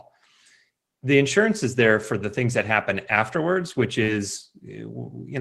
The insurance is there for the things that happen afterwards, which is, you